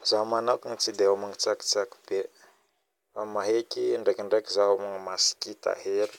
Zaho manokagna tsy dia homagna tsakitsaky be indraikindraiky maskita hely